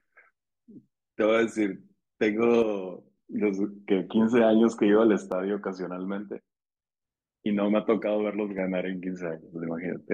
Te voy a decir, tengo desde que 15 años que iba al estadio ocasionalmente y no me ha tocado verlos ganar en 15 años, imagínate.